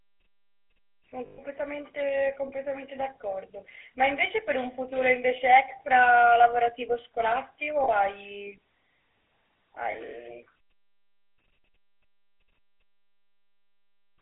Sono completamente, completamente d'accordo. Ma invece per un futuro invece extra lavorativo scolastico hai, hai,